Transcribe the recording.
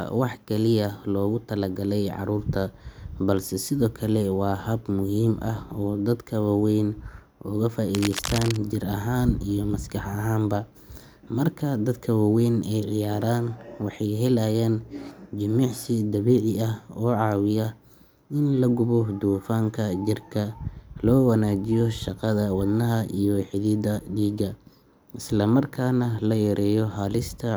wax kaliya loogu talagalay carruurta, balse sidoo kale waa hab muhiim ah oo dadka waaweyn uga faa’iidaystaan jir ahaan iyo maskax ahaanba. Marka dadka waaweyn ay ciyaaraan, waxay helayaan jimicsi dabiici ah oo caawiya in la gubo dufanka jirka, loo wanaajiyo shaqada wadnaha iyo xididdada dhiigga, isla markaana la yareeyo halista